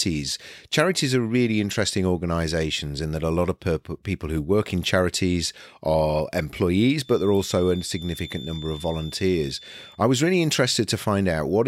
Charities are really interesting organizations in that a lot of per- people who work in charities are employees, but they're also a significant number of volunteers. I was really interested to find out what